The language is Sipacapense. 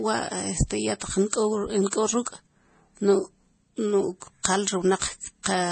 wa' ya taq ink'o ruk' nu'j qal ri wnaq qa